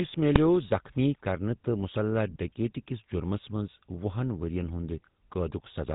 أمِس مِلٮ۪وٚو زخمی کرنہٕ تہ مسلح ڈکیتی کِس جُرمِس منٛز وُہَن ؤرۍ یَن قٲدُک سزا۔